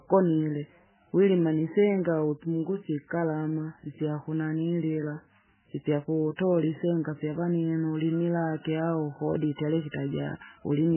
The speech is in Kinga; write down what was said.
pakagonile wirima nisinga uingusi kalama isyakunanilila, isyakuutola isenga syavanino ulimilaki aokodi itali ikitaja- ulimile